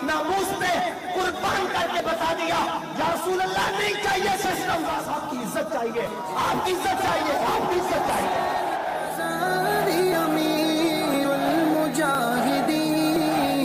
नामूस पे कुर्बान करके बता दिया या रसूल अल्लाह नहीं चाहिए सिस्टम आपकी इज्जत चाहिए आपकी इज्जत चाहिए आपकी इज्जत चाहिए